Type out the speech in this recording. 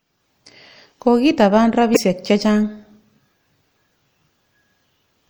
Kokitapan rapisyek che chang' .